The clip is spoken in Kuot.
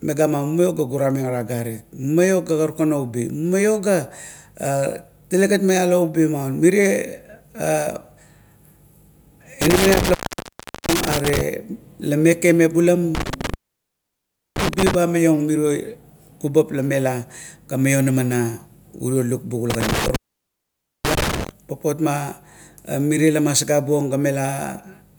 megama, mumaioga gurameng agarit, mumaio ga karukan oubi mumaio ga talegat malalo ubi maun. mirie are mekeme bulam ba maiong mirio kubap la mela maionama na lukbuk ula papot ma mirie la masagabuong mela